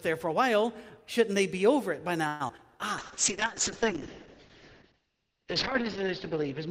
there for a while. Shouldn't they be over it by now? Ah, see, that's the thing. As hard as it is to believe, as